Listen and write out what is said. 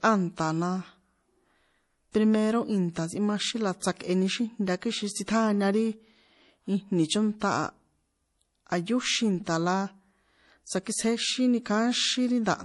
nṭa̱ na, primero ìnta̱ tsꞌijmaxín na tsjakꞌeni xíjnta kixin tsꞌiṭjáña ri ijnì chónṭa a, a̱ yóxin nṭa̱ la tsakitsjexíni kaíxin ri nda̱